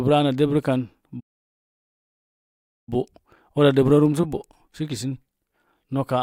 dəbrə ana dəbrəkan bo uza dəbrə rum sə bo sə kisən nok